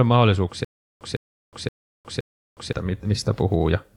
mahdollisuuksia että mistä puhuu. Ja...